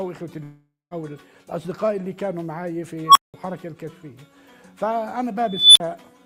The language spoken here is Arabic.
او اخوتي او الاصدقاء اللي كانوا معي في الحركه الكشفيه فانا باب السقاء